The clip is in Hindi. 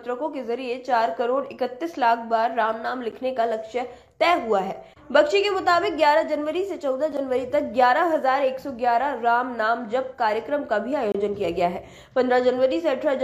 पत्रकों के जरिए चार करोड़ इकतीस लाख बार राम नाम लिखने का लक्ष्य तय हुआ है बख्शी के मुताबिक 11 जनवरी से 14 जनवरी तक 11,111 राम नाम जप कार्यक्रम का भी आयोजन किया गया है 15 जनवरी से 18